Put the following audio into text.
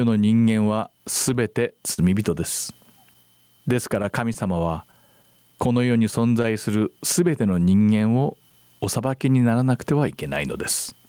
の人間はすべて罪人です。ですから神様は、この世に存在するすべての人間をお裁きにならなくてはいけないのです。